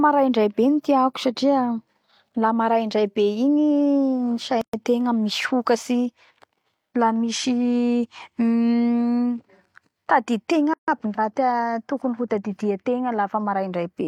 maraindray be tiako satria la maraidray be igny ny saitegna misokatsy la uhm tadiditegna aby ny raha tokony ho tadidiategna